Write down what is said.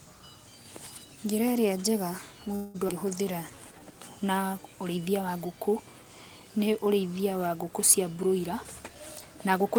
Njĩra ĩrĩa njega mũndũ angĩhũthĩra na ũrĩithia wa ngũkũ nĩ ũrĩithia wa ngũkũ cia broiler , na ngũkũ